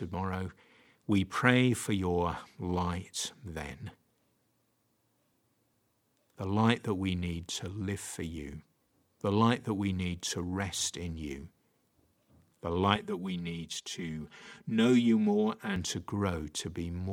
tomorrow, we pray for your light then. The light that we need to live for you, the light that we need to rest in you, the light that we need to know you more and to grow to be